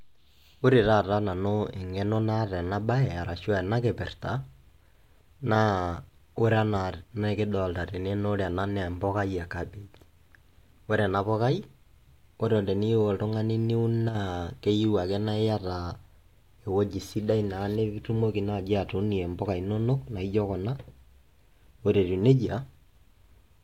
Ore engeno naata Nanu ena bae aashu ena kipirta naa ore ena naa empukai e kapish. Ore ena pukai, ore teniyieu oltungani niun naa keyieu ake niata ewueji sidai naa nitumoki atuunie impuka inonok etiu nejia